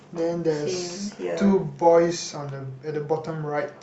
then there's two boys on the at the bottom right